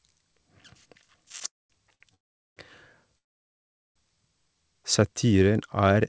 Satiren er